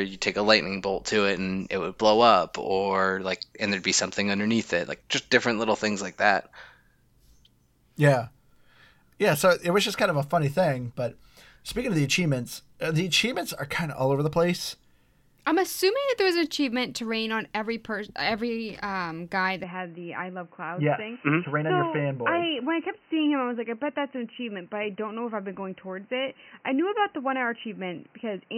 you take a lightning bolt to it and it would blow up, or like, and there'd be something underneath it, like just different little things like that. Yeah, yeah. So it was just kind of a funny thing. But speaking of the achievements, uh, the achievements are kind of all over the place. I'm assuming that there was an achievement to rain on every person, every um, guy that had the "I love clouds" yes. thing. Mm-hmm. to rain so on your fanboys. I when I kept seeing him, I was like, I bet that's an achievement, but I don't know if I've been going towards it. I knew about the one-hour achievement because